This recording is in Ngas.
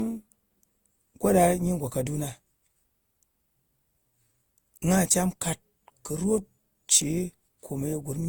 go ɗa nyi ngo kaduna. Nga cam kat kɨ rot ce kome gurm